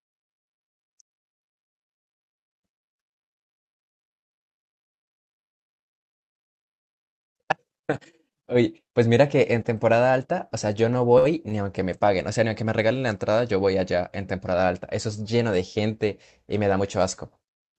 Oye, pues mira que en temporada alta, o sea, yo no voy ni aunque me paguen, o sea, ni aunque me regalen la entrada, yo voy allá en temporada alta. Eso es lleno de gente y me da mucho asco.